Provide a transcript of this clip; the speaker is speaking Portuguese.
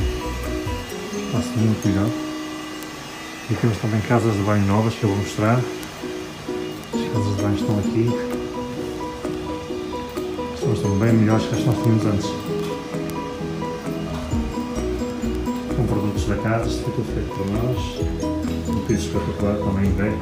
Está-se muito cuidado. E temos também casas de banho novas que eu vou mostrar. As casas de banho estão aqui. estão bem melhores que as que nós tínhamos antes. da casa, está tudo feito por nós. Um piso espetacular também, bacon.